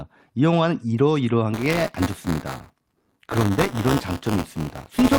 이 영화는 이러이러한 게 안 좋습니다. 그런데 이런 장점이 있습니다. 순서만